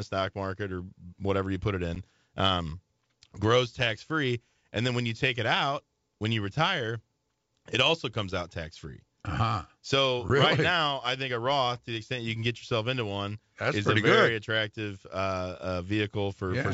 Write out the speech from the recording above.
stock market or whatever you put it in, um, grows tax free. And then when you take it out, when you retire, it also comes out tax free. Uh-huh. So really? right now, I think a Roth, to the extent you can get yourself into one, That's is a very good. attractive uh, uh, vehicle for, yeah. for